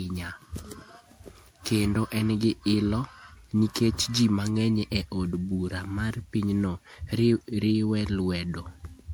ahinya, kendo en gi ilo nikech ji mang'eny e od bura mar pinyno riwe lwedo,